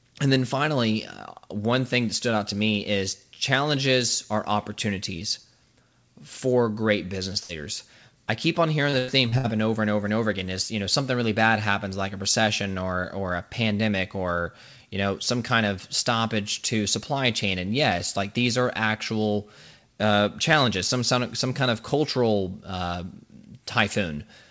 And then finally, uh, one thing that stood out to me is challenges are opportunities for great business leaders. I keep on hearing this theme happen over and over and over again is, you know, something really bad happens like a recession or or a pandemic or, you know, some kind of stoppage to supply chain and yes, like these are actual uh, challenges, some some kind of cultural uh, typhoon.